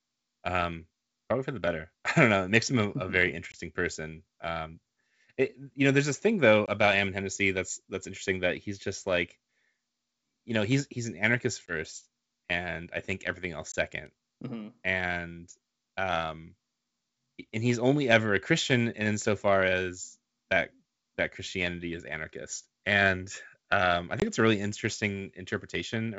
um, probably for the better. I don't know. It makes him a, a very interesting person. Um, it, you know, there's this thing though about Ammon Hennacy that's that's interesting that he's just like, you know, he's he's an anarchist first, and I think everything else 2nd mm-hmm. and um, and he's only ever a Christian in insofar as that that Christianity is anarchist, and um, I think it's a really interesting interpretation,